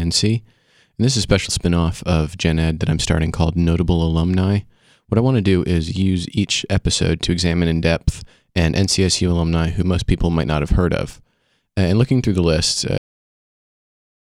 and this is a special spin-off of Gen Ed that I'm starting called Notable Alumni. What I want to do is use each episode to examine in depth an NCSU alumni who most people might not have heard of. Uh, and looking through the list, uh, spread